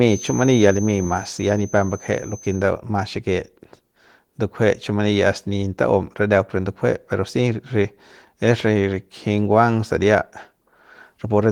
limy chiu many ya limy mas ya nipep mba'je lo ke ndeu mas xikit nduk'jue chiu many ya asta nip ta'un randeuk pu ndukjue pero si re es re rik'ji nguang saria rapu re